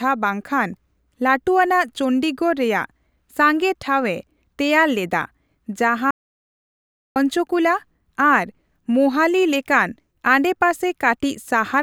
ᱵᱟᱝᱠᱷᱟᱱ ᱞᱟᱹᱴᱷᱩ ᱟᱱᱟᱜ ᱪᱚᱱᱰᱤᱜᱚᱲ ᱨᱮᱭᱟᱜ ᱥᱟᱸᱜᱮ ᱴᱷᱟᱣᱮ ᱛᱮᱭᱟᱨ ᱞᱮᱫᱟ, ᱡᱟᱦᱟᱸ ᱯᱚᱧᱪᱚᱠᱩᱞᱟ ᱟᱨ ᱢᱳᱦᱟᱞᱤ ᱞᱮᱠᱟᱱ ᱟᱰᱮᱯᱟᱥᱮ ᱠᱟᱹᱴᱤᱡ ᱥᱟᱦᱟᱨ